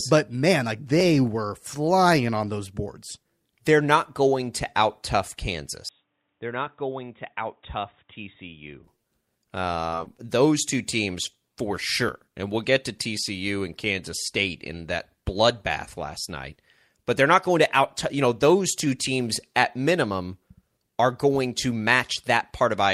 but man like they were flying on those boards they're not going to out tough kansas they're not going to out tough tcu uh, those two teams for sure and we'll get to tcu and kansas state in that bloodbath last night but they're not going to out you know those two teams at minimum are going to match that part of